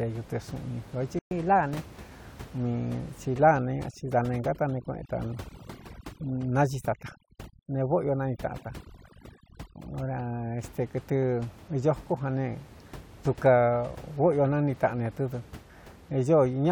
ñutɨ xuꞌun ñɨkn ō tsɨ láa ne umi ci láa ne ñati da ne ngáta ne kueꞌentā nasii tata ne vóꞌo io náni taꞌan ta oraeste kɨtɨ īocó ja ne duka vóꞌo o náni taꞌanetɨ́ dɨ ñaꞌa